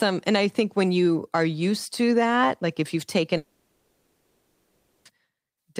some. And I think when you are used to that, like if you've taken